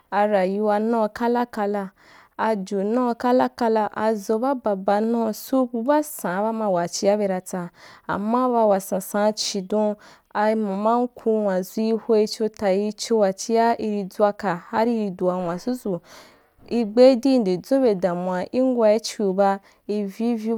arayuwa nau kala kala, ajo nau kala, azo baa babba nau su bu baa sa’abama wachia benatso, amma ba wasansan’a chidon amamann kunwazuì, hocho tayicho wachia irizwaka hari iri du wan wazuzu, lgbeidii ndedwobe damuwa ingwaichiubai ivyuivyuba.